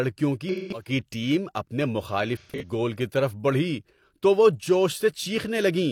لڑکیوں کی hockey team اپنے مخالف کے گول کی طرف بڑھی تو وہ جوش سے چیخنے لگیں۔